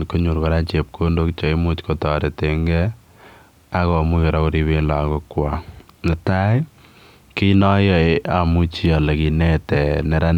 konyoor chepkondok cheimuuch kotaret en gei akomuuch kora keribeen lagook kwaak ne tai ii kiit ne ayae amuchei ale kineet neranik